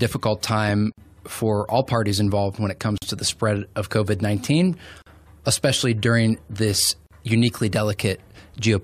difficult time for all parties involved when it comes to the spread of COVID 19, especially during this uniquely delicate